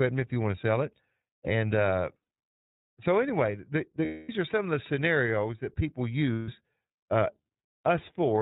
equipment if you want to sell it. And uh, so, anyway, the, the, these are some of the scenarios that people use uh, us for